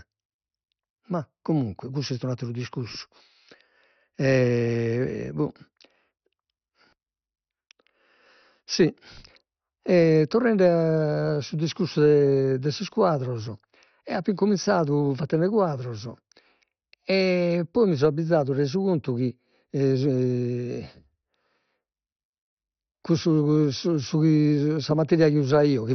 ma comunque cussu est un'atteru discursu boh, si, e torrende a su discursu de de sos quadros eo apo incominzadu fatende quadros e poi mi so abbizadu, resu contu chi cussu su su chi sa materia chi usaio chi